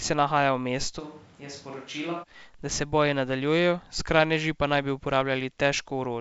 se nahaja v mestu, je sporočila, da se boji nadaljujejo, skrajneži pa naj bi uporabljali težko